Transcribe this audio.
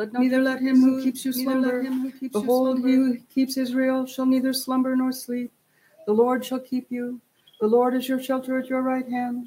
Let not your foot be moved, neither let him who keeps you slumber. Behold, he who keeps Israel shall neither slumber nor sleep. The Lord shall keep you. The Lord is your shelter at your right hand.